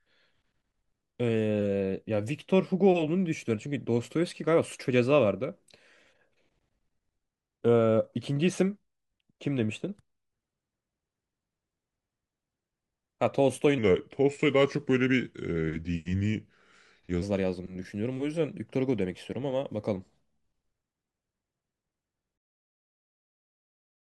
Ee, ya Victor Hugo olduğunu düşünüyorum. Çünkü Dostoyevski galiba Suç ve Ceza vardı. Ee, ikinci isim kim demiştin? Ha Tolstoy'un da Tolstoy daha çok böyle bir e, dini yazılar yazdığını düşünüyorum. O yüzden Victor Hugo demek istiyorum ama bakalım.